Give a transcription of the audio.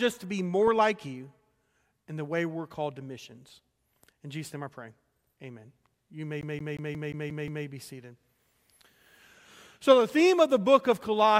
us to be more like you and the way we're called to missions. In Jesus' name I pray. Amen. You may be seated. So, the theme of the book of Colossians,